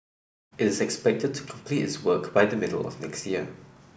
it is expected to complete its work by the middle of next year